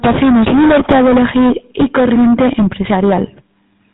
agrupaciones Libertad de Elegir y Corriente empresarial.